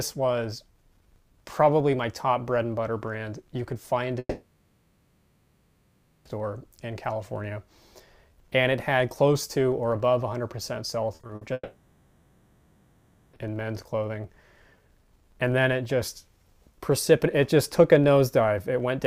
was probably my top bread and butter brand. You could find store in California. And it had close to or above 100% sell through just in men's clothing. And then it just precipit it just took a nosedive. It went